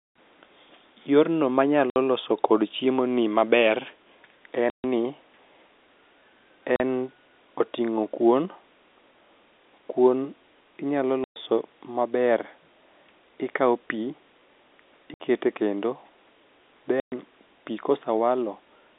Yorno manyalo loso kod chiemo ni maber en ni en oting'o kuon, kuon inyalo loso maber ikawo pii ikete kendo then pii kosawalo